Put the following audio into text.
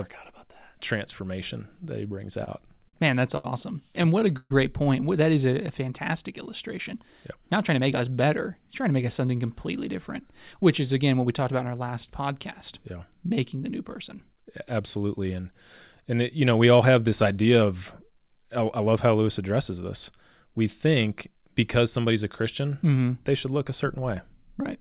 of transformation that he brings out. Man, that's awesome. And what a great point. That is a, fantastic illustration. Yep. Not trying to make us better, trying to make us something completely different, which is, again, what we talked about in our last podcast. Yeah. Making the new person. Absolutely. And, and it, you know, we all have this idea of, I, I, love how Lewis addresses this. We think because somebody's a Christian, mm-hmm. they should look a certain way. Right.